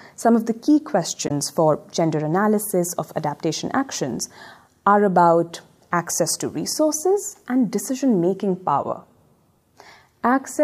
some of the key questions for gender analysis of adaptation actions are about access to resources and decision making power. Access